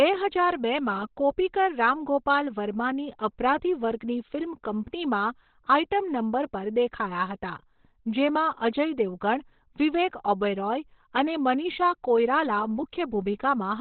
હજાર બેમાં, કોપીકર રામ ગોપાલ વર્માની અપરાધી વર્ગની ફિલ્મ કંપનીમાં આઇટમ નંબર પર દેખાયા હતા, જેમાં અજય દેવગણ, વિવેક ઓબેરોય અને મનીષા કોઈરાલા મુખ્ય ભૂમિકામાં